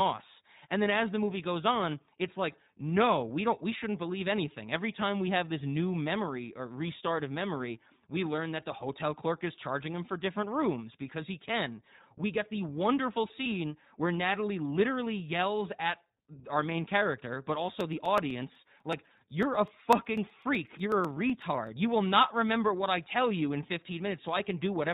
Moss. And then as the movie goes on, it's like, no, we don't, we shouldn't believe anything. Every time we have this new memory or restart of memory, we learn that the hotel clerk is charging him for different rooms because he can. We get the wonderful scene where Natalie literally yells at our main character, but also the audience, like, you're a fucking freak. You're a retard. You will not remember what I tell you in 15 minutes, so I can do whatever